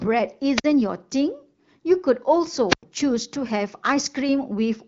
bread isn't your thing you could also choose to have ice cream with